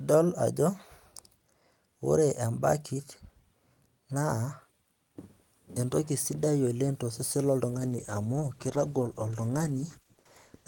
Idol ajo ore ebakit naa entoki sidai oleng tosesen loltungani amu, kitagol oltungani